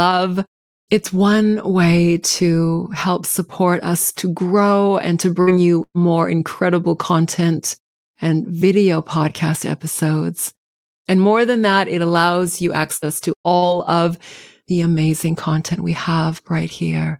love, it's one way to help support us to grow and to bring you more incredible content and video podcast episodes. And more than that, it allows you access to all of the amazing content we have right here.